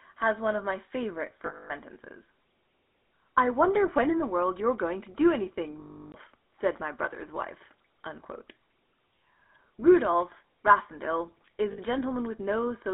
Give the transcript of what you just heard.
has one of my favorite first sentences. I wonder when in the world you're going to do anything, Rudolph, said my brother's wife. Unquote. Rudolph Rassendyll is gentleman with no